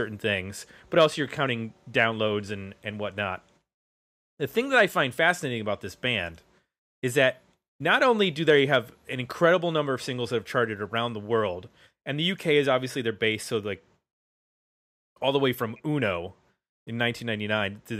certain things, but also you're counting downloads and, and whatnot. The thing that I find fascinating about this band is that not only do they have an incredible number of singles that have charted around the world, and the UK is obviously their base, so like all the way from Uno in 1999 do